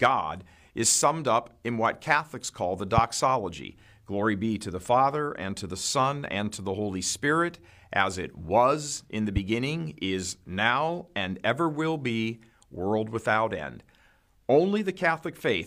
God, is summed up in what Catholics call the doxology. Glory be to the Father, and to the Son, and to the Holy Spirit, as it was in the beginning, is now, and ever will be, world without end. Only the Catholic faith